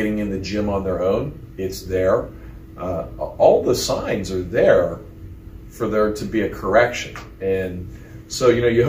getting in the gym on their own, it's there. Uh, all the signs are there for there to be a correction. And so, you know, you